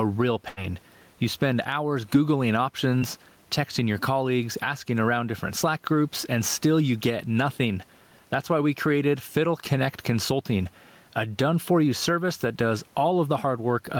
real pain. You spend hours Googling options, texting your colleagues, asking around different Slack groups, and still you get nothing. That's why we created Fiddle Connect Consulting, a done for you service that does all of the hard work of